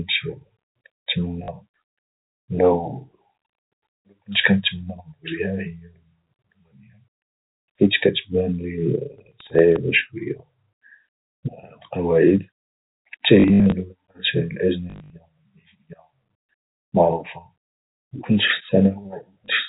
كانتمنى لو كنت كانتمنى نهضر بها هي الالمانيه حيث كاتبان لي صعيبه شويه القواعد وحتى هي من اللغات الاجنبيه اللي هي معروفه وكنت في